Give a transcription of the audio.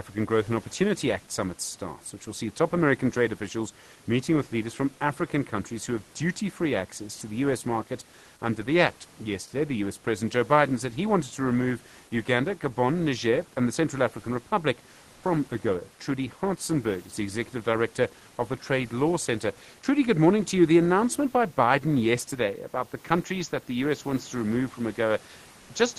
African Growth and Opportunity Act summit starts, which will see top American trade officials meeting with leaders from African countries who have duty free access to the U.S. market under the Act. Yesterday, the U.S. President Joe Biden said he wanted to remove Uganda, Gabon, Niger, and the Central African Republic from AGOA. Trudi Hartzenberg is the executive director of the Trade Law Center. Trudi, good morning to you. The announcement by Biden yesterday about the countries that the U.S. wants to remove from AGOA just to be